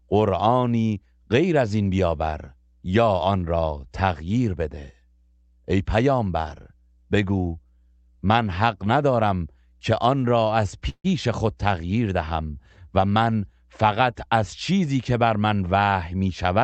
قرآنی غیر از این بیاور یا آن را تغییر بده ای پیامبر بگو من حق ندارم که آن را از پیش خود تغییر دهم و من فقط از چیزی که بر من وحی می شود